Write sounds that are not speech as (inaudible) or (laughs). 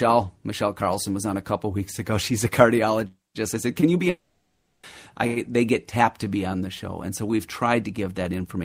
Michelle, Michelle Carlson was on a couple (laughs) weeks ago. She's a cardiologist. I said, can you be I, they get tapped to be on the show. And so we've tried to give that information